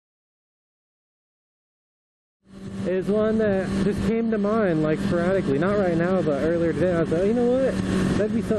So today's topic is one that just came to mind like sporadically. Not right now, but earlier today. I was like, oh, you know what? That'd be something